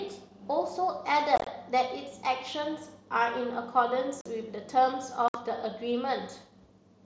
it also added that its actions are in accordance with the terms of the agreement